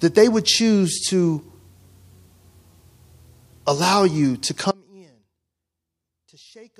that they would choose to allow you to come